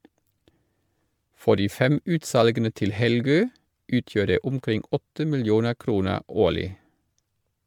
For de fem utsalgene til Helgø utgjør det omkring 8 millioner kroner årlig.